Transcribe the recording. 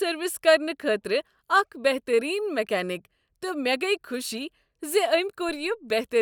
service کرنہٕ خٲطرٕ اکھ بہتٔریٖن میکینک تہٕ مےٚ گٔیۍ خوشی ز أمۍ کوٚر یہ بہتٔریٖن